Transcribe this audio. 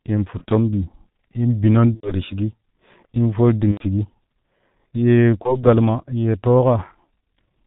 in futton bi in binon ti shigi in for ɗing shigi yee ko galma ye tooga